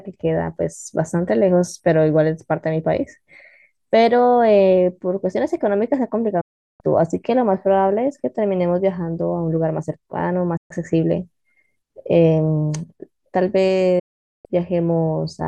que queda pues bastante lejos, pero igual es parte de mi país. Pero eh, por cuestiones económicas se ha complicado poquito, así que lo más probable es que terminemos viajando a un lugar más cercano, más accesible. Em, tal vez viajemos